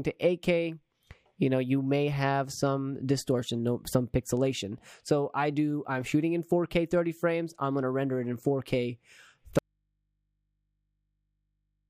to 8K, you know you may have some distortion, no, some pixelation. So I do. I'm shooting in 4K 30 frames. I'm gonna render it in 4K